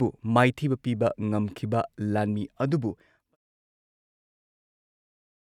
ꯃꯥꯏꯊꯤꯕ ꯄꯤꯕ ꯉꯝꯈꯤꯕ ꯂꯥꯟꯃꯤ ꯑꯗꯨꯕꯨ ꯄꯟꯆꯃꯥꯔꯒꯤ ꯃꯤꯡꯊꯣꯜꯒꯤ ꯃꯅꯥ